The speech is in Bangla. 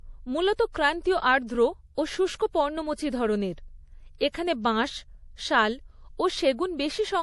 মূলত ক্রান্তীয় আর্দ্র ও শুষ্ক পর্ণমোচী ধরনের, এখানে বাঁশ, শাল ও সেগুন বেশী